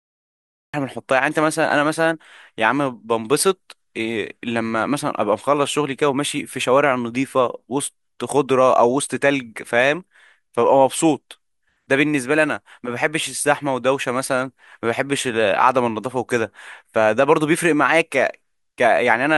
الاهداف احنا بنحطها يعني انت مثلا انا مثلا يا عم بنبسط إيه لما مثلا ابقى مخلص شغلي كده وماشي في شوارع نظيفه وسط خضره او وسط تلج فاهم فببقى مبسوط ده بالنسبه لي انا ما بحبش الزحمه ودوشه مثلا ما بحبش ال- عدم النظافه وكده فده برضو بيفرق معايا ك... ك يعني انا